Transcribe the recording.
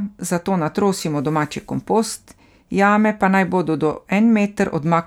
zato natrosimo domači kompost, jame pa naj bodo do en meter